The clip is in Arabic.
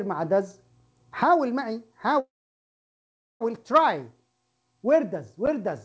مع داز حاول معي حاول تراي وير داز وير داز